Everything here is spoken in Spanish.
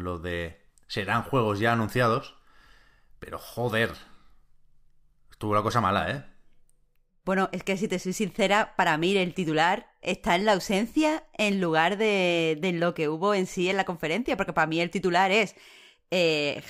lo de serán juegos ya anunciados. Pero joder. Estuvo la cosa mala, ¿eh? Bueno, es que si te soy sincera, para mí el titular está en la ausencia en lugar de, de lo que hubo en sí en la conferencia, porque para mí el titular es eh,